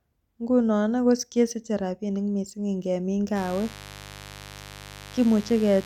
ngunon kesiche rabinik missing ingemin kaawek, kimuche ketem